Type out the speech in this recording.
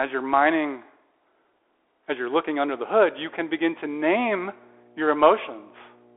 as you're mining, as you're looking under the hood, you can begin to name your emotions